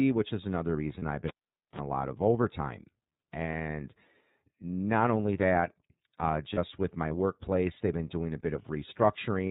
which is another reason I've been a lot of overtime. And not only that, uh, just with my workplace, they've been doing a bit of restructuring,